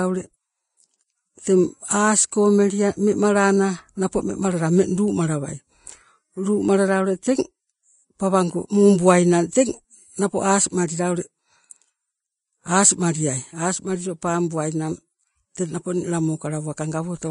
ule teng aasiko melia mema lana napo memalala ummeng luu malawai, luu malala teng pawango muu buainang teng napo aasi malila ule, aasimaliai, aasmalilio paabuai teng napo peekala mokala uwaka gawotawabai.